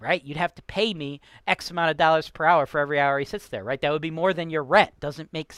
right? You'd have to pay me X amount of dollars per hour for every hour he sits there, right? That would be more than your rent. Doesn't make